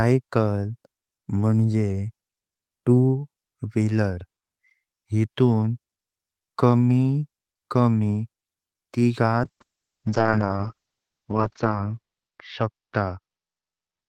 मुनजे दोन व्हिलर एफून कमी कमी तिगांत जाण वचांग शकता।